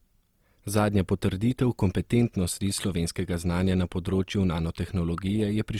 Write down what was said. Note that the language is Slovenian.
Zadnja potrditev kompetentnosti slovenskega znanja na področju nanotehnologije je